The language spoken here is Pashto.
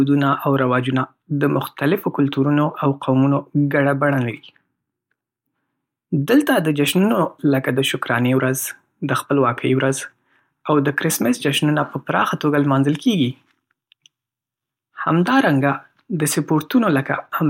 دودونه او رواجونه د مختلفو کلتورونو او قومونو ګډه بڼه لري. دلته د جشنونو لکه د شکرانې ورځ، د خپلواکۍ ورځ، او د کرسمس جشنونه په پراخه توګه لمانځل کېږي. همدارنګه، د سپورټونو لکه